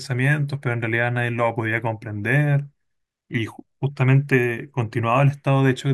pensamientos, pero en realidad nadie lo podía comprender y ju- justamente continuaba el estado de hecho